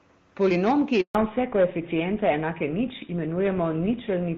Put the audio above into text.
Polinom, ki vse koeficiente enake nič, imenujemo ničelni